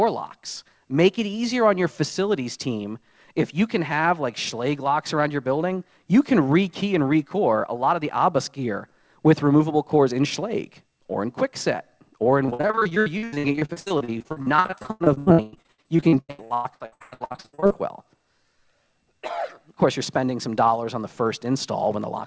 locks. Make it easier on your facilities team. If you can have like Schlage locks around your building, you can rekey and recore a lot of the ABUS gear with removable cores in Schlage or in Kwikset or in whatever you're using at your facility for not a ton of money. You can get locks like padlocks that work well. of course, you're spending some dollars on the first install when the